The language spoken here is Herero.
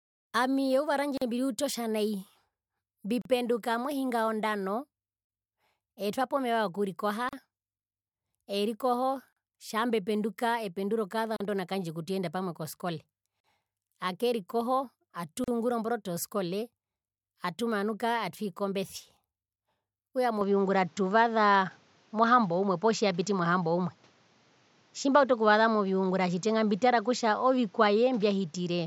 Ami euva randje mbiriuta otja nai mbipenduka mohinga yondano etwapo meva wokurikoha erikoho tjambo ependuka ependura okazandona kandje kutuyenda pamwe koskole akerikoho atungura omboroto yoskole atumanuka atwii kombesi okutja moviungura tuvaza mo hamboumwe potjiyapiti mohamboumwe tjimbautu okuvaza poviungura mbitara kutja ovikwaye mbyahitire